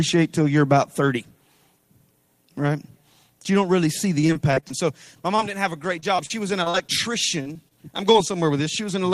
appreciate till you're about 30. Right? You don't really see the impact. And so my mom didn't have a great job. She was an electrician. I'm going somewhere with this. She was an